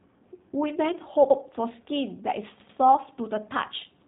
women hope for skin that is soft to the touch